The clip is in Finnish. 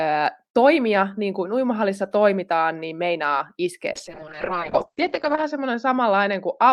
ö, toimia niin kuin uimahallissa toimitaan, niin meinaa iskeä semmoinen raivo. Tiedättekö vähän semmoinen samanlainen kuin